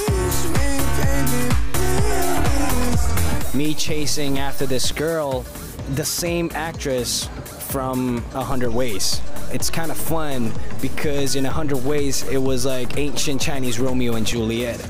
Me chasing after this girl, the same actress from A Hundred Ways. It's kind of fun because in A Hundred Ways it was like ancient Chinese Romeo and Juliet.